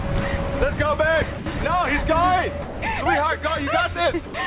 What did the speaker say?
Let's go, babe. No, he's going. Sweetheart, go. You got this.